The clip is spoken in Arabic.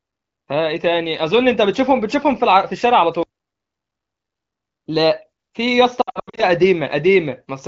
ها إيه تاني أظن أنت بتشوفهم بتشوفهم في الع... في الشارع على طول لا في يا اسطى عربية قديمة قديمة مصرية